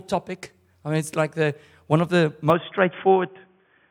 topic. I mean, it's like the, one of the most straightforward